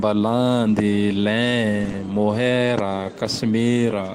landy, lin, mohaira a, kasmira a.